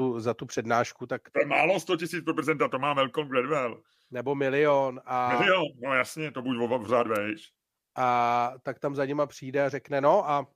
tu, za tu přednášku, tak... To je málo 100 tisíc pro prezidenta, to má Malcolm Gladwell. Nebo milion a... Milion, no jasně, to buď v řád vejš. A tak tam za nima přijde a řekne, no a